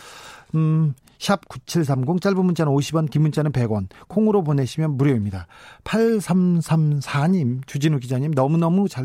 음, 샵 9730 짧은 문자는 50원 긴 문자는 100원 콩으로 보내시면 무료입니다. 8334님 주진우 기자님 너무너무 잘